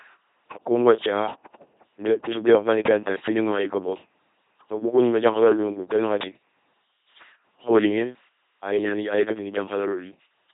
comme wathia, toujours digan bané ké yani ta finiŋa i gobo, wo koukou gnima diankhalaloun kou ké ŋakhati, kholiŋé, ay gnana ay kéfini diankhalalou